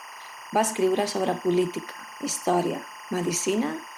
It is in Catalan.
Va escriure sobre política, història, medicina